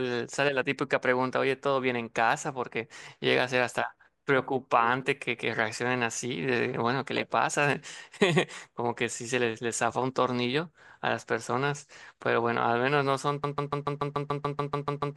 el, sale la típica pregunta, oye, ¿todo bien en casa? Porque llega a ser hasta preocupante que, que reaccionen así, de, bueno, ¿qué le pasa? Como que sí se les, les zafa un tornillo a las personas pero bueno, al menos no son algunas.